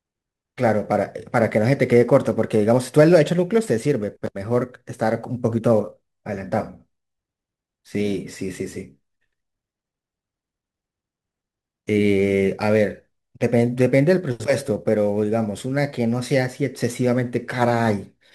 Claro, para, para que no se te quede corto, porque digamos, si tú lo has hecho núcleos, te sirve, pero mejor estar un poquito adelantado. Sí, sí, sí, sí. Eh, a ver, depen- depende del presupuesto, pero digamos, una que no sea así excesivamente caray.